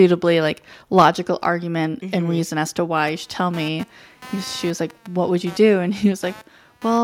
irrefutably like logical argument mm-hmm. and reason as to why you should tell me?" He, she was like, "What would you do?" And he was like, "Well,